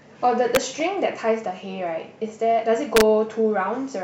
oh the the string that ties the hay right is there does it go two rounds